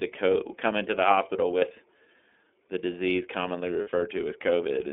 to co- coming to the hospital with the disease commonly referred to as COVID